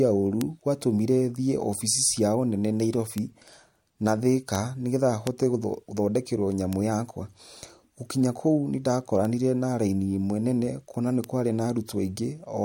ũrũ gwatũmire thiĩ obici ciao nene nairobi na thĩka, nĩgetha hote gũthondekerwo nyamũ yakwa , gũkinya kũu nĩndakoranire na raini ĩmwe nene, kuona nĩ kwarĩ na arutwo aingĩ o